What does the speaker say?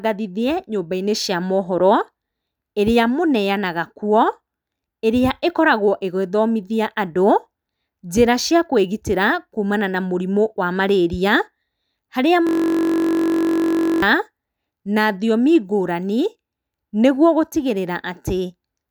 mũtangathithie nyũmba-inĩ cia mohoro ĩrĩa mũneanaga kuo, ĩrĩa ĩkoragwo ĩgĩthomithia andũ njĩra cia kwĩgitĩra kuumana na mũrimũ wa marĩria, harĩa na thiomi ngũrani, nĩguo gũtigĩrĩra atĩ